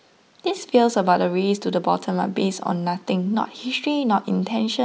these fears about a race to the bottom are based on nothing not history not intention